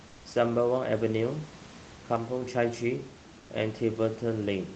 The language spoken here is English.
Sembawang Avenue Kampong Chai Chee and Tiverton Lane